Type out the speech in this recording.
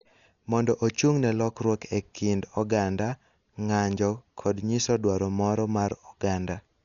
mondo ochung� ne lokruok e kind oganda, ng�anjo kod nyiso dwaro moro mar oganda.